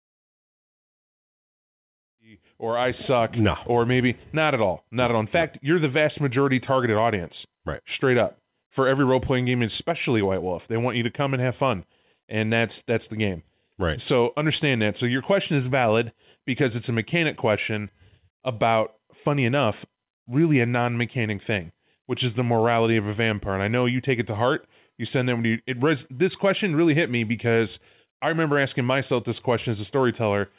that serious. I guess I'm not worthy or I suck. No. Or maybe not at all. Not at all. In fact, you're the vast majority targeted audience. Right. Straight up. For every role playing game, especially White Wolf. They want you to come and have fun. And that's that's the game. Right. So understand that. So your question is valid because it's a mechanic question about, funny enough, really a non mechanic thing, which is the morality of a vampire. And I know you take it to heart. You send them you, it res, this question really hit me because I remember asking myself this question as a storyteller